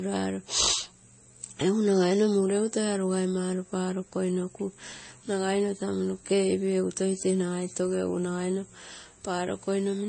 nagai egu toi arugai malo paiogoinoku uro tamugii noke oipei, egu nagai, nagaino toi tee togeugu toi parokoinominoarosi